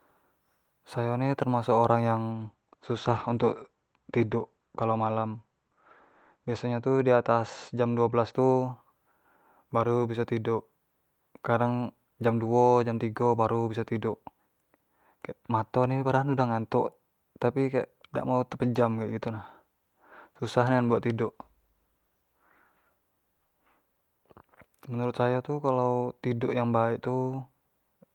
Sayo ni teramsuk orang yang susah untuk tiduk kalo malam, biaso nyo tu di atas jam duo belas tu baru biso tiduk, kadang jam duo jam tigo baru biso tiduk, mato ni padahal udah ngantuk, tapi kek dak mau tepejam gitu nah, susah nian buat tiduk menurut sayo tu kalo tiduk yang baek tu